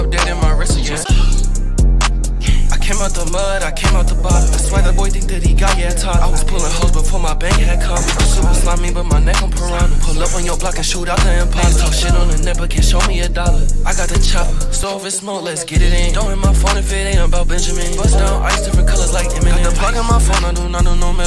up, dead out the mud, I came out the bottom. I swear that boy think that he got, yeah, top. I was pulling hoes before my bank had come. I'm super slimy, but my neck on piranha. Pull up on your block and shoot out the empire. Talk shit on the net, but can't show me a dollar. I got the chopper, so if it's smoke, let's get it in. Don't hit my phone if it ain't about Benjamin. Bust down ice, different colors like Eminem. Got the plug in my phone, I do not know no middle.